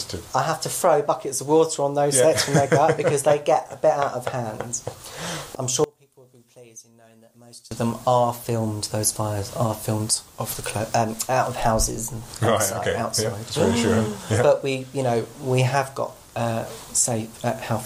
to... I have to throw buckets of water on those yeah. sets when they go up because they get a bit out of hand. I'm sure people would be pleased in knowing that most of them are filmed. Those fires are filmed of the clo- um, out of houses and outside. Right, okay. outside. Yeah, sure. yeah. But we, you know, we have got uh, safe uh, health